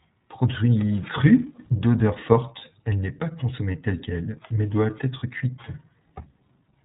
Produit cru, d'odeur forte, elle n'est pas consommée telle quelle, mais doit être cuite.